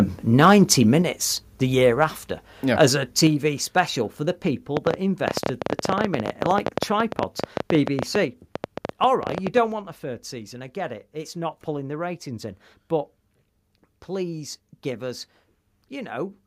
them ninety minutes the year after yeah. as a TV special for the people that invested the time in it, like tripods, BBC all right, you don't want a third season. I get it. It's not pulling the ratings in, but please give us, you know,